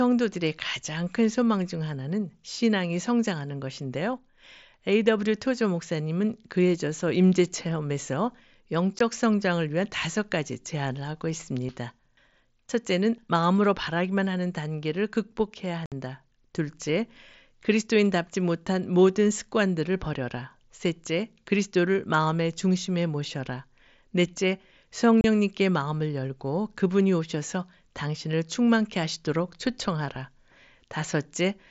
성도들의 가장 큰 소망 중 하나는 신앙이 성장하는 것인데요. A.W. 토조 목사님은 그에 져서 임재 체험에서 영적 성장을 위한 다섯 가지 제안을 하고 있습니다. 첫째는 마음으로 바라기만 하는 단계를 극복해야 한다. 둘째, 그리스도인답지 못한 모든 습관들을 버려라. 셋째, 그리스도를 마음의 중심에 모셔라. 넷째, 성령님께 마음을 열고 그분이 오셔서 당신을 충만케 하시도록 초청하라. 다섯째,